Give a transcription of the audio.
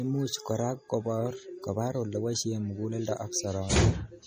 Imuch kora kobor oleboisietoi muguleldo ak soromoik